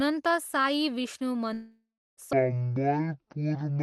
अनन्तसायी विष्णु मन्दिर सम्बलपुरमा